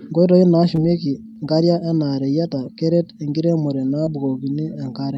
Nkoitoi nashumieki nkariak ana reyiata keret enkiremore nabukokini enkare.